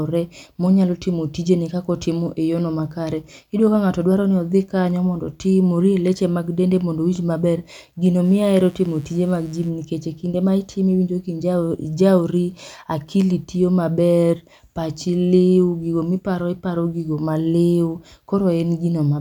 monyalo timo tijene kakotimo e yono makare. Iyudo ka ng'ato dwaro ni odhi kanyo mondo otim orie leche mag dende mondowinj maber. Gino miya hero timo tije mag jim nikech e kinde ma itime iwinjo kijawori akili tiyo maber, pachi liw, gigo miparo, iparo gigo maliw. Koro en gino